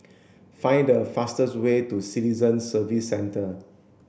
find the fastest way to Citizen Services Centre